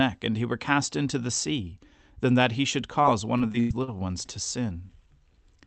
neck and he were cast into the sea than that he should cause one of these little ones to sin.